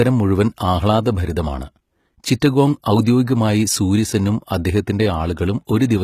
നഗരം മുഴുവൻ ആഹ്ളാദഭരിതമാണ്, ചിറ്റഗോംഗ് ഔദ്യോഗികമായി സൂര്യസെന്നും അദ്ദേഹത്തിന്റെ ആളുകളും ഒരു